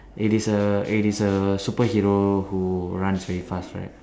it is a it is a superhero who runs away fast right